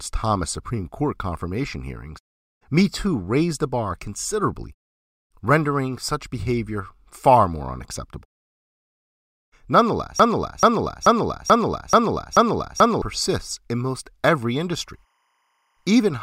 Thomas Supreme Court confirmation hearings, Me Too raised the bar considerably, rendering such behavior far more unacceptable. Nonetheless, persists in most every industry. Even